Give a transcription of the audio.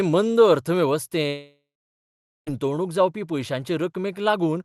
मंद अर्थवेवस्थेंत गुंतवणूक जावपी पयश्यांचे रक्कमेक लागून